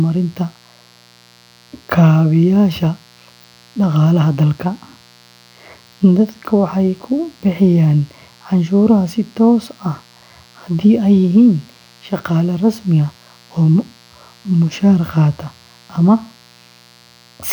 horumarinta kaabeyaasha dhaqaalaha dalka; dadku waxay ku bixinayaan canshuuraha si toos ah haddii ay yihiin shaqaale rasmi ah oo mushahar qaata ama si